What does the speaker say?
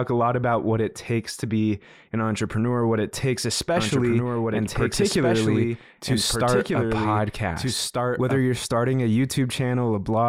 a lot about what it takes to be an entrepreneur, what it takes, especially and particularly, to start a podcast. Whether you're starting a YouTube channel, a blog,